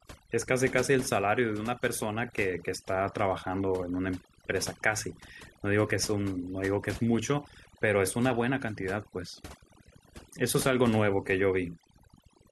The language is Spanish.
Es casi casi el salario de una persona que, que está trabajando en una empresa, casi. No digo que es un, no digo que es mucho, pero es una buena cantidad, pues. Eso es algo nuevo que yo vi.